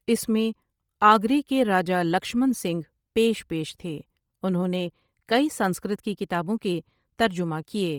اس میں آگرے کے راجا لکشمن سنگھ پیش پیش تھے انہوں نے کئی سنسکرت کی کتابوں کے ترجمہ کیے ۔